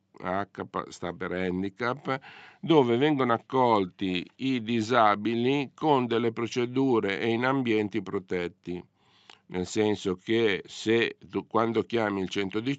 H sta per handicap, dove vengono accolti i disabili con delle procedure e in ambienti protetti. Nel senso che se tu, quando chiami il